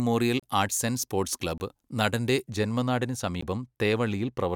memorial arts and sports club നടന്റെ ജന്മനാടിന് സമീപം തേവള്ളിയിൽ